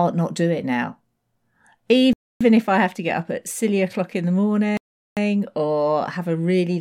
not do it now even if I have to get up at silly o'clock in the morning or have a really